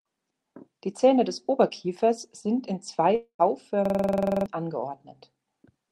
Die Zähne des Oberkiefers sind in zwei V-förmigen angeordnet.